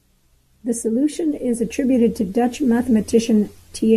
The solution is attributed to Dutch mathematician